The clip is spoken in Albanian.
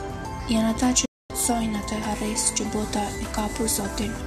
janë ata që plëtsojnë atë e harres që bota e ka për Zotin.